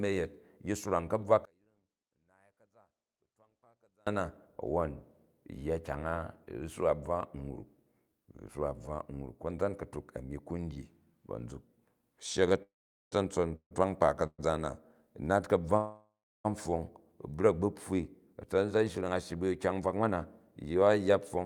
a̱ yet, yi swrang ka̱bvwa karing u naai ka̱za, u twang kpa ka̱za na, awwon u̱ yya kyang a, u̱ si wa bvwa m wruk, u̱ si na bvwa n wruk, konzan ka̱tuk a̱ni ku n dyi ba̱ n nzuk. N shyek a̱ta̱ntsaon tway kpa ka̱za na, n nat ka̱bvwa pfong, u bra̱k u bu pfwu a̱za̱nshring a shyi bu kyang bvak nwan na, u ra yya pfong